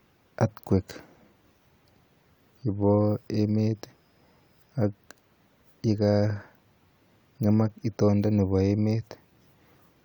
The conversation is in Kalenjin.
earth quack. Yebo emet ak yeka ng'emak itonda